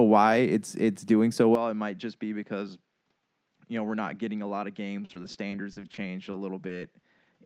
why it's it's doing so well. It might just be because you know we're not getting a lot of games or the standards have changed a little bit in COVID